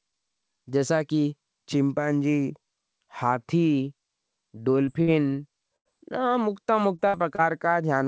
जैसा की चिम्पांजी, हाथी, डोलफिन ना मुक्ता-मुक्ता प्रकार का